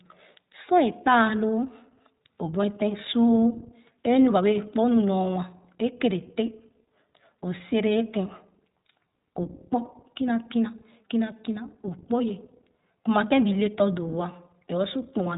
sor e taaloo o buefe su e nu ba wɛɛ kpo nu nor e kere teh o sere ye ken o kpo kina kina kina o kpo ye kuna ken bi le doo a ee o su kpo